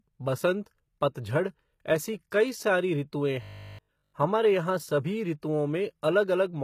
बसंत, पतझड़ ऐसी कई सारी ऋतुएं हैं, हमारे यहां सभी ऋतुओं में अलग अलग